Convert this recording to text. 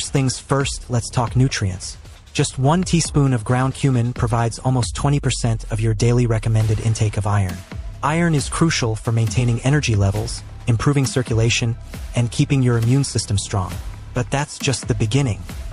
things first, let's talk nutrients. Just one teaspoon of ground cumin provides almost 20% of your daily recommended intake of iron. Iron is crucial for maintaining energy levels, improving circulation, and keeping your immune system strong. But that's just the beginning.